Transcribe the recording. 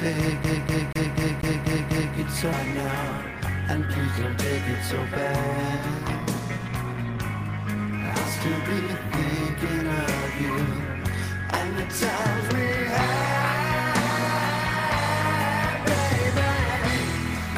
take it so hard now, and please don't take it so bad. I'll still be thinking.